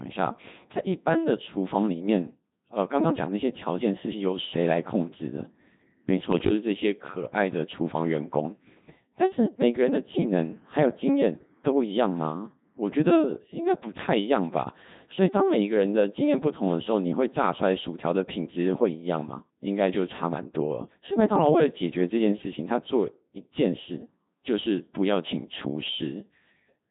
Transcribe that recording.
一下，在一般的厨房里面，呃，刚刚讲那些条件是由谁来控制的？没错，就是这些可爱的厨房员工。但是每个人的技能还有经验都一样吗？我觉得应该不太一样吧。所以当每一个人的经验不同的时候，你会炸出来薯条的品质会一样吗？应该就差蛮多。所以麦当劳为了解决这件事情，他做一件事。就是不要请厨师，